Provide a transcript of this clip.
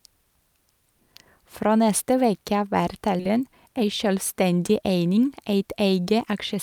Frå neste veke av vert høgskulen ei sjølvstendig eining, eit eige